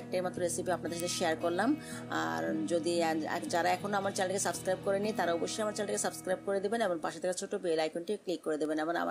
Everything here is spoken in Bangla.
একটাই মাত্র রেসিপি আপনাদের সাথে শেয়ার করলাম আর যদি যারা এখনও আমার চ্যানেলকে সাবস্ক্রাইব করেনি তারা অবশ্যই আমার চ্যানেলকে সাবস্ক্রাইব করে দেবেন এবং পাশে থাকা ছোটো বেল আইকনটি ক্লিক করে দেবেন এবং আমার